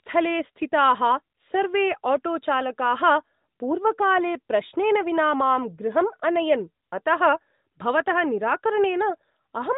स्थले स्थिताः सर्वे आटोचालकाः पूर्वकाले प्रश्नेन विना मां गृहम् अनयन्, अतः भवतः निराकरणेन अहं